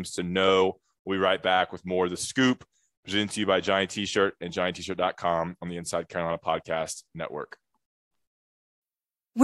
to know We'll be right back with more of The Scoop, presented to you by Johnny T-Shirt and JohnnyT-Shirt.com on the Inside Carolina Podcast Network.